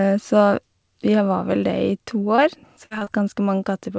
Så v vi var vel det i to år, så vi har hatt ganske mange katter på